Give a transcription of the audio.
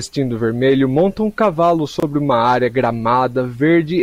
vestindo vermelho monta um cavalo sobre uma área gramada verde